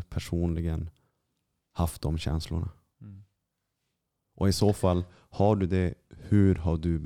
personligen haft de känslorna? Mm. Och i så fall, har du det, hur har du